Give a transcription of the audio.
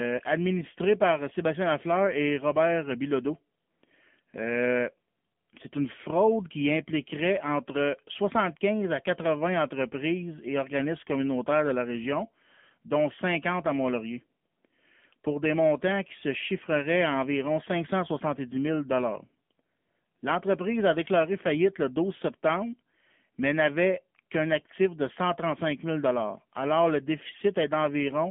administrés par Sébastien Lafleur et Robert Bilodeau. C'est une fraude qui impliquerait entre 75 à 80 entreprises et organismes communautaires de la région, dont 50 à Mont-Laurier, pour des montants qui se chiffreraient à environ 570 000 L'entreprise a déclaré faillite le 12 septembre, mais n'avait qu'un actif de 135 000 alors le déficit est d'environ